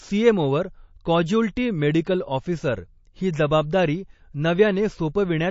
सीएमओवर casualty medical officer ही जबाबदारी नव्याने सोपविण्यात